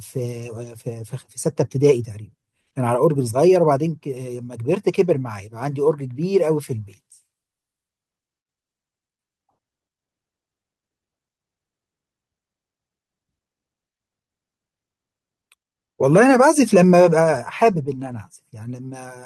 في آه، في في, في ستة ابتدائي تقريبا كان على أورج صغير وبعدين ك- آه، لما كبرت كبر معايا بقى عندي أورج كبير قوي في البيت والله انا بعزف لما ببقى حابب ان انا اعزف يعني لما